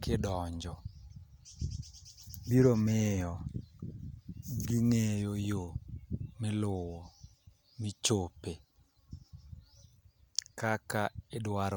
ki donjo, biro miyo gi ng'eyo yoo miluwo michope kaka idwarore.